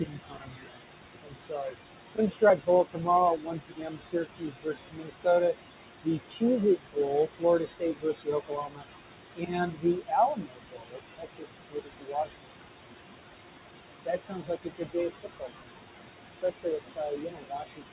time now. I'm sorry. Pinstripe Bowl tomorrow at 1 p.m. Syracuse versus Minnesota. The Cheez It Bowl, Florida State versus Oklahoma. And the Alamo Bowl, Texas versus Washington. That sounds like a good day of football to me, especially if, uh, you know, Washington